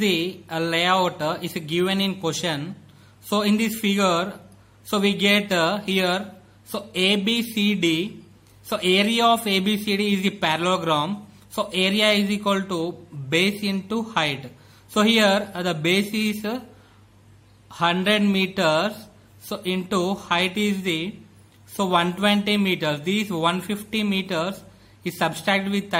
the uh, layout uh, is given in question. So in this figure, so we get uh, here, so A, B, C, D, so area of ABCD is the parallelogram. So area is equal to base into height. So here uh, the base is uh, 100 meters. So into height is the so 120 meters. These 150 meters is subtracted with